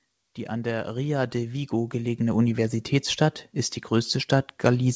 Die an der Ría de Vigo gelegene Universitätsstadt ist die größte Stadt Galiciens.